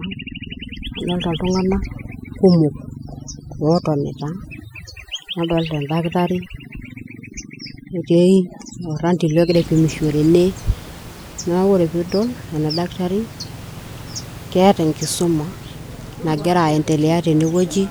idolta iltung'anak kumok lootonita nadolta endakitari etii orrandile ogira aipimisho tene naku ore piidol ena dakitari keeta enkisuma nagira aendelea tenewueji